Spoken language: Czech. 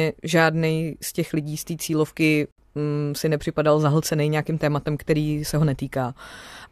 žádný z těch lidí z té cílovky mm, si nepřipadal zahlcený nějakým tématem, který se ho netýká.